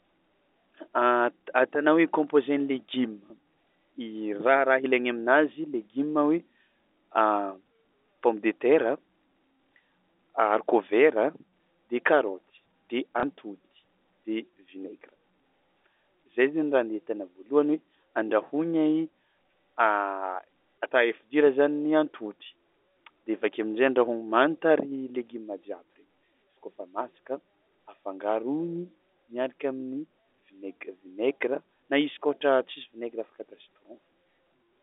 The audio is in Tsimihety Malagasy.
Ataonao hoe composen'ny legioma raha raha ilaigny aminazy, legioma hoe pomme de tera, arikôvera de karaoty de antody de vinegra, zay zany raha nde ataonao voalohany hoe andrahoigny atao œuf dur zany a antody de avake amizay andrahoigny manta i legioma jiaby regny izy kôfa masaka afangarony miaraka amin'ny vinegra na izy koa ohatra tsisy vinegra afaka atao citron fô.